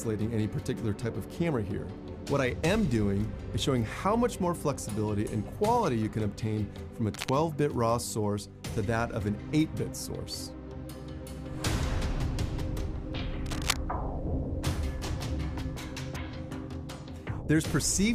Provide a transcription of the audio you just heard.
isolating any particular type of camera here. What I am doing is showing how much more flexibility and quality you can obtain from a 12-bit RAW source to that of an 8-bit source. There's perceived